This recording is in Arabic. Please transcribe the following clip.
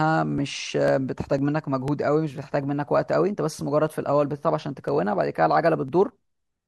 مش بتحتاج منك مجهود قوي مش بتحتاج منك وقت قوي انت بس مجرد في الاول بتتعب عشان تكونها بعد كده العجله بتدور